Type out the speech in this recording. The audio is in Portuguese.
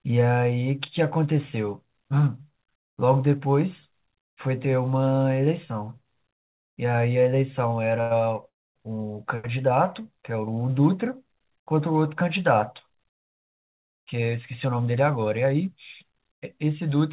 E aí, o que que aconteceu? Hum, Logo depois, foi ter uma eleição. E aí, a eleição era o candidato, que era o Dutra, contra o outro candidato. que eu esqueci o nome dele agora. E aí, e- esse Dutra,